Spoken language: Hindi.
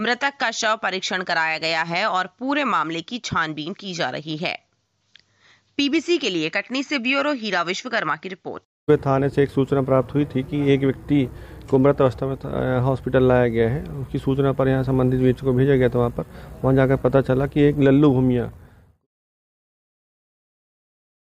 मृतक का शव परीक्षण कराया गया है और पूरे मामले की छानबीन की जा रही है पीबीसी के लिए कटनी से ब्यूरो हीरा विश्वकर्मा की रिपोर्ट थाने से एक सूचना प्राप्त हुई थी कि एक व्यक्ति को मृत अवस्था में हॉस्पिटल लाया गया है उसकी सूचना पर यहाँ संबंधित व्यक्ति को भेजा गया था वहाँ पर वहाँ जाकर पता चला कि एक लल्लू भूमिया कुल्लुआ बड़खेरा का जो यहाँ पे बदौरा में अपने ससुराल